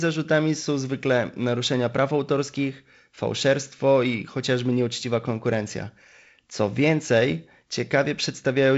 zarzutami są zwykle naruszenia praw autorskich, fałszerstwo i chociażby nieuczciwa konkurencja. Co więcej, ciekawie przedstawiają